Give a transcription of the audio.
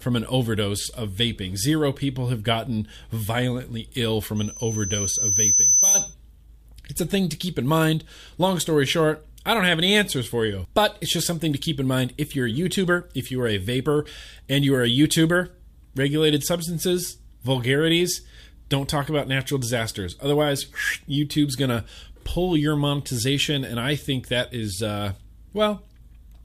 from an overdose of vaping. Zero people have gotten violently ill from an overdose of vaping. But it's a thing to keep in mind. Long story short, I don't have any answers for you, but it's just something to keep in mind if you're a YouTuber, if you are a vapor, and you are a YouTuber, regulated substances, vulgarities, don't talk about natural disasters. Otherwise, YouTube's going to pull your monetization, and I think that is uh, well.